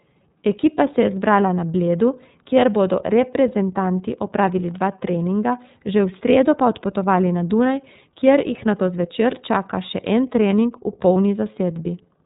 Ekipa se je zbrala na Bledu, kjer bodo reprezentanti opravili dva treninga, že v sredo pa odpotovali na Dunaj, kjer jih nato zvečer čaka še en trening v polni zasedbi.